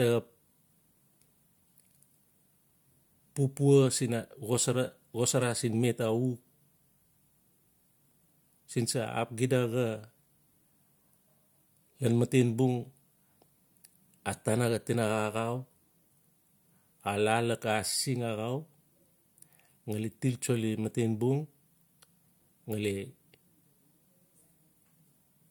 xap pupua siin xosara-xosara siin met a xuk, sin sa axap xida xa lan matenbung a tana xa tinaxa axau, ala lan xa asising axau, ngali tiltsoli matenbung ngali.